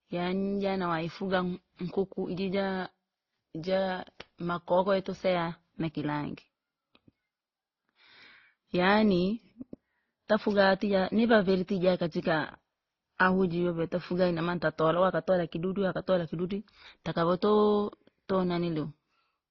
yaani nija nawahya fuga nkuku jija– ja- ja, makokoyo tuseya nikilangi, yaani tafuga tija nivaviri tija katika ahu jiyotafuga inamaana tatalala uhu akatola kidudi uhu akatola kidudi, takavotoo tonaniliu,